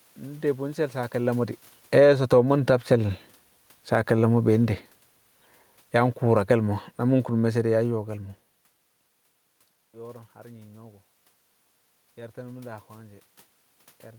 nde bṵ nshe̱l saa ke̱lle̱ mo̱ di̱ yang so̱ to̱ mṵ ntab she̱l saa ke̱lle̱ mo̱ be̱e̱ nde. Yang kṵṵrake̱l mo̱ na mu̱ nkun me̱cce̱ di̱ yang yo̱o̱ke̱l mo̱, yo̱o̱ no̱ har nyii nyo̱o̱ko̱ ye̱rti̱ nṵm daa kwangshe̱, ye̱ri̱ti̱ nṵm